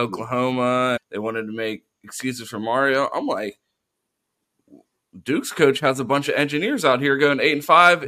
Oklahoma, they wanted to make excuses for Mario. I'm like, Duke's coach has a bunch of engineers out here going eight and five